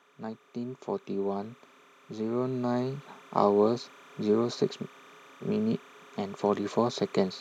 nineteen forty one Zero nine hours Zero six minute and forty four Seconds